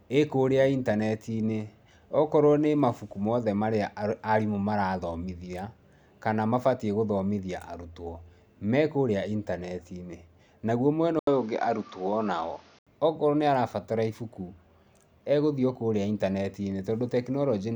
ĩ kũrĩa intaneti-inĩ. Okorwo nĩ mabuku mothe marĩa arimũ marathomithia, kana mabatiĩ gũthomithia arutwo, me kũrĩa intaneti-inĩ. Naguo mwena ũyũ ũngĩ arutwo o nao, okorwo nĩ arabatara ibuku, egũthiĩ o kũrĩa intaneti-inĩ tondũ technology